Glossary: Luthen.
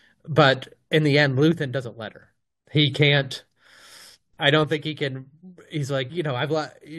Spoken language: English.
but in the end, Luthen doesn't let her. He can't. I don't think he can. He's like, you know, I've lied.